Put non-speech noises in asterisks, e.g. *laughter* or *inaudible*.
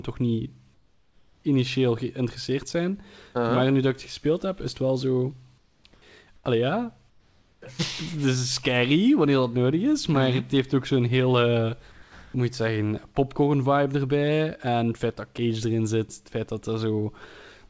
toch niet initieel geïnteresseerd zijn. Uh-huh. Maar nu dat ik het gespeeld heb, is het wel zo. Allee ja. *laughs* Het is scary wanneer dat nodig is. Maar mhm. het heeft ook zo'n hele. Hoe moet je het zeggen? Popcorn-vibe erbij. En het feit dat Cage erin zit. Het feit dat er zo.